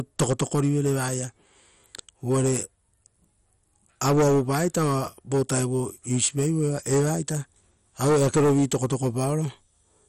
tokotokorivere uvare avuavupaita oai usipaivo roropae. Evaiata aue, eakero tokotokopaoro.